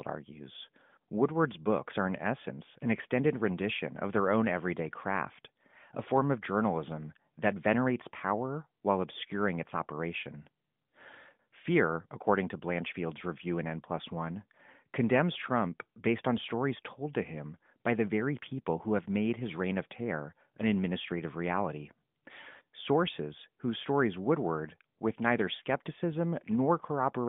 argues, Woodward's books are in essence an extended rendition of their own everyday craft, a form of journalism that venerates power while obscuring its operation. Fear, according to Blanchfield's review in N plus one, condemns Trump based on stories told to him by the very people who have made his reign of terror an administrative reality sources whose stories Woodward, with neither skepticism nor corroboration,